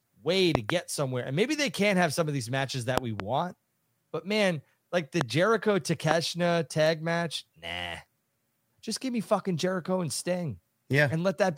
way to get somewhere. And maybe they can have some of these matches that we want. But man, like the Jericho Takeshita tag match, nah. Just give me fucking Jericho and Sting. Yeah. And let that